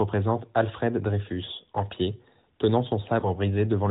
représente Alfred Dreyfus, en pied, tenant son sabre brisé devant le